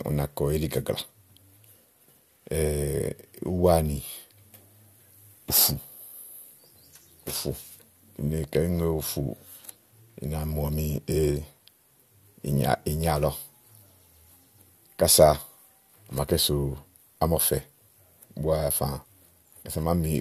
u na kɔ íɖìgagla úwaanì ùfù ùfù, kayi ìí ŋe ùfùù, i na mù ɔmi ee í nyaàlɔ kása à màá kɛsoò ámɔ̀fɛ búáèe fàà kása à màa mì